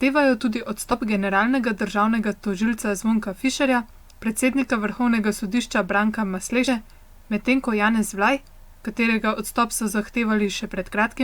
Zahtevajo tudi odstop generalnega državnega tožilca Zvonka Fišerja, predsednika vrhovnega sodišča Branka Masleše, medtem ko Janez Vlaj, katerega odstop so zahtevali še pred kratkim,